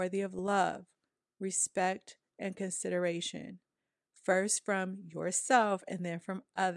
worthy of love, respect, and consideration, first from yourself and then from